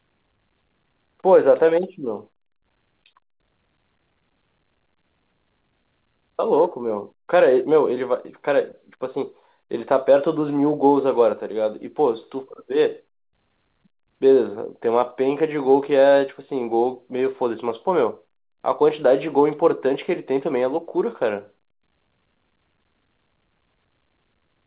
Pô, exatamente, meu. Tá louco, meu. Cara, ele- meu, ele vai. Cara, tipo assim, ele tá perto dos mil gols agora, tá ligado? E, pô, se tu for ver, beleza, tem uma penca de gol que é, tipo assim, gol meio foda-se. Mas, pô, meu, a quantidade de gol importante que ele tem também é loucura, cara.